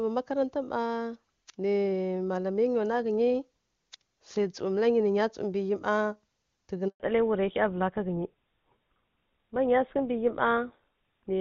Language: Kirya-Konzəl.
mbǝ makaranta má, nǝ malamai nya nwa ghǝnyi, swai tsǝw mǝla nyi nǝ nya tsǝw mbǝ ghyi mma, tǝghǝna ɗalaiwara hya vǝla ka ghǝnyi. Má nya sǝghǝ mbǝ ghyi mma, nǝ